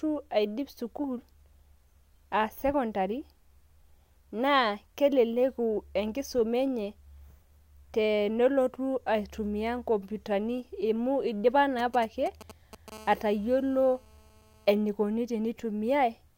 aidip sukuul aa secondary, naa keleleku enkisoma enye tenelotu aitumia ikomputani amu eidipa naa apake atayolou eneikuni teneitumiai,